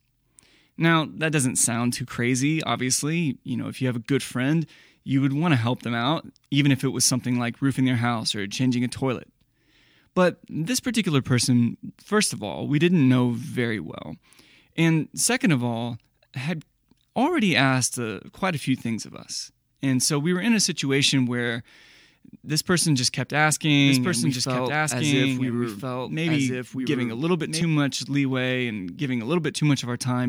Now, that doesn't sound too crazy. Obviously, you know, if you have a good friend, you would want to help them out, even if it was something like roofing their house or changing a toilet. But this particular person, first of all, we didn't know very well. And second of all, had already asked uh, quite a few things of us. And so we were in a situation where this person just kept asking, and we felt as if we were maybe giving a little bit too much leeway and giving a little bit too much of our time,